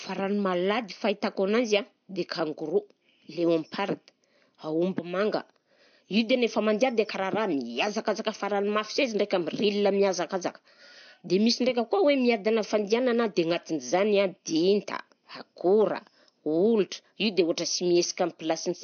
farany malady fahitako anazy a, de kangorou, leomparda, aomby manga, io de nefa mandià dia karaha raha mihazakazaka farany mafy se izy ndraika mirila mihazakazaka; de misy ndraika koa hoe miadana fandianana dia agnatin'izany a: dinta, akora, olitra, io de ohatra sy mihesika amin'ny plasiny se